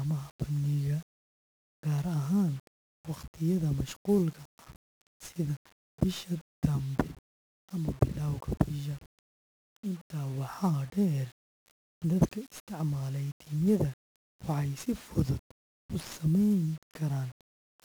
laamaha bangiga, gaar ahaan waqtiyada mashquulka ah sida bisha dambe ama bilowga bisha. Intaa waxaa dheer, dadka isticmaala ATM-yada waxay si fudud u sameyn karaan